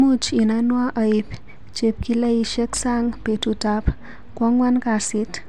Imuch inanwa aip chepkilaishek sang betutap kwangwan kasit.